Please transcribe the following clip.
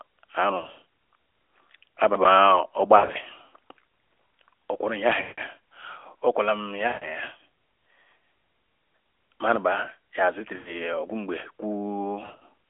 aru abarra ogburah okwo rumyahaya okwo lam yahaya mamba ya zi side til ofangz